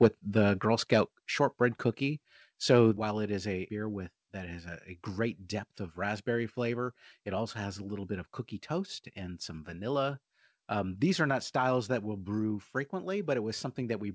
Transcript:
with the Girl Scout shortbread cookie. So while it is a beer with that has a, a, great depth of raspberry flavor, it also has a little bit of cookie toast and some vanilla. Um, these are not styles that we'll brew frequently, but it was something that we